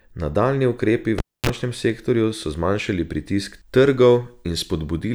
Nadaljnji ukrepi bančnem sektorju so zmanjšali pritisk trgov in spodbudili